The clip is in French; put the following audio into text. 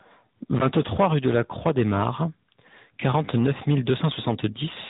vingt-trois rue de la Croix des Mares, quarante-neuf mille deux cent soixante-dix